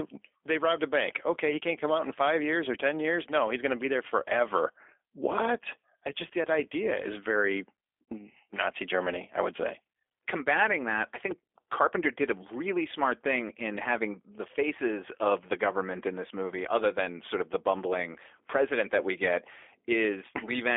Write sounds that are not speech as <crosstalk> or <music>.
they robbed a bank okay he can't come out in five years or ten years no he's going to be there forever what I just that idea is very nazi germany i would say combating that i think Carpenter did a really smart thing in having the faces of the government in this movie, other than sort of the bumbling president that we get, is <laughs> Lee Van